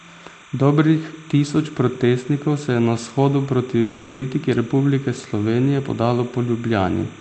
Dobrih tisoč protestnikov se je na shodu proti politiki Republike Slovenije podalo po Ljubljani.